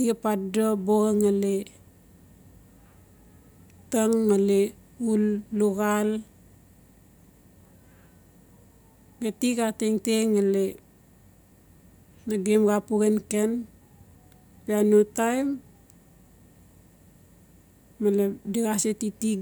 xap adodo buxa ngali tang ngali uul luxal. Heta xa tengteng ngali nagem xapu xenken bia no taim male di xase titi